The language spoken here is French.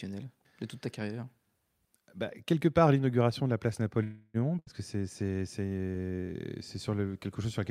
de toute ta carrière bah, quelque part l'inauguration de la place Napoléon, parce que c'est sur quelque chose sur lequel